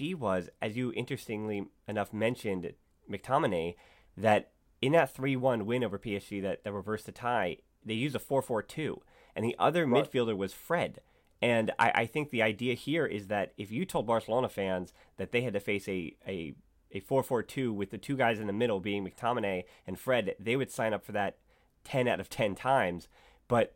was, as you interestingly enough mentioned, McTominay, that in that 3 1 win over PSG that, that reversed the tie, they used a 4 4 2. And the other right. midfielder was Fred. And I, I, think the idea here is that if you told Barcelona fans that they had to face a, a a 4-4-2 with the two guys in the middle being McTominay and Fred, they would sign up for that 10 out of 10 times. But